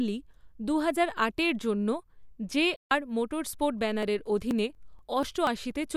দু হাজার আটের জন্য যে.আর মোটরস্পোর্টস ব্যানারের অধীনে অষ্টআশিতে